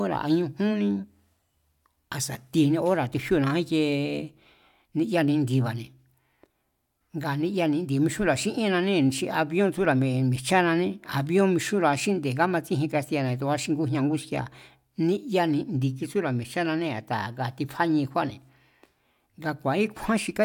óra̱, a ñujúnni, a sa̱ tieni óra̱ tifíóo̱na íkiee ni'ya ni̱ndi̱ba̱ne̱, ngaa̱ ni'ya ni̱ndi̱ mixúnra̱a xí íénnanée̱ xi avíón tsúra̱ mi̱e̱, mi̱e̱jchánané, avíón mixúnra̱a xínde̱ kámatsíjien kastiya̱ne̱ tu̱a xi ngujña̱ nguski̱a̱ ni'ya ni̱ndi̱ kitsúra̱ mi̱e̱jchánanée̱ a̱taa̱ tifánie kjúáne̱, nga ku̱a̱íkjúán xi